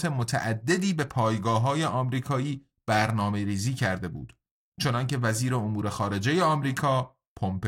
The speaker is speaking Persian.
متعددی به پایگاه های آمریکایی برنامه ریزی کرده بود چنانکه وزیر امور خارجه آمریکا